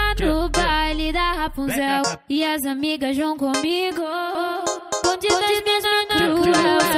no baile da Rapunzel E as amigas vão comigo Bonde das minas cruel, só